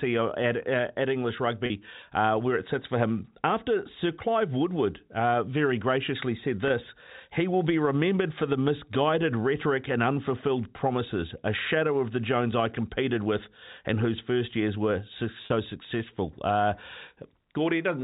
at, uh, at English rugby, uh, where it sits for him. After Sir Clive Woodward uh, very graciously said this, he will be remembered for the misguided rhetoric and unfulfilled promises, a shadow of the Jones I competed with and whose first years were su- so successful. Uh, Gourdie, it doesn't